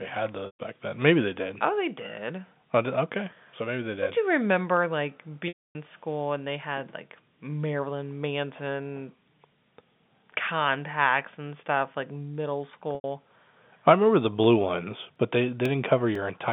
they had those back then maybe they did oh they did Oh, okay. So maybe they did. Do you remember like being in school and they had like Marilyn Manson contacts and stuff like middle school? I remember the blue ones, but they, they didn't cover your entire